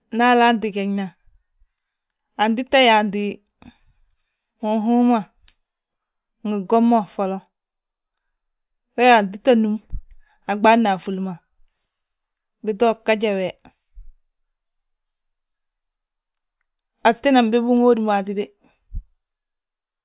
nda alaante gegna, antíta yaati, huhuŋ mangi gwom ma foloŋ. Wee wa atita núm, a ɓaalna a fúli ma, bito gaja we, atina bibi ŋóodi mo hatíde,